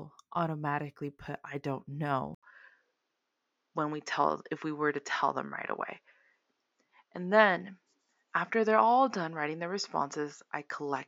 automatically put, I don't know, when we tell, if we were to tell them right away. And then after they're all done writing their responses, I collect